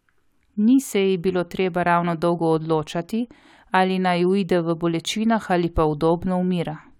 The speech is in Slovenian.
Ni se ji bilo treba ravno dolgo odločati, ali naj uide v bolečinah ali pa udobno umira.